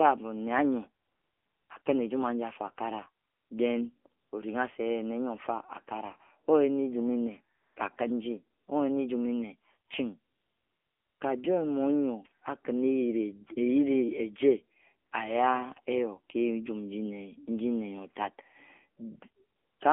afo nne anyim akhim ejum aji afo akara, then oringha se nne nyo-fa akara. Oyen ejun nne ka khin nji. oyen ejum nne, ching. Ka joe mmon nyo akhima eyit eje aya-a eyo ka ejum nji nne nji nne-yotat. Ka